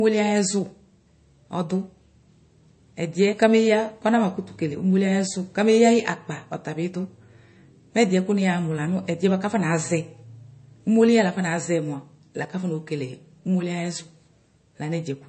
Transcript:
ʋmolɩ ayʋ ɛzʋ ɔdʋ ɛdɩɛ kameya kʋ anama kʋtʋ kele ʋmolɩ ayʋ ɛzʋ kameya yɩ akpa ̧̌̈ɔtabidʋ mɛ ɛdɩɛ kʋ iyamu lanʋ ɛdɩɛ kʋ akɔnazɛ ʋmolɩ yalɛ akɔnazɛ mʋa̧ lakʋ afɔnayɔ kele ʋmolɩ ayʋ ɛzʋ lakʋ